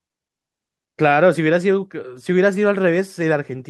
Claro, si hubiera sido, que- si hubiera sido al revés, el argentino